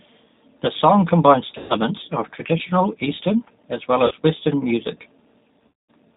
The song combines elements of traditional Eastern as well as Western music.